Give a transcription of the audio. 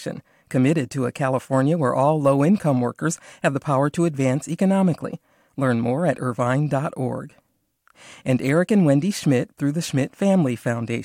committed to a California where all low income workers have the power to advance economically. Learn more at irvine.org and Eric and Wendy Schmidt through the Schmidt Family Foundation,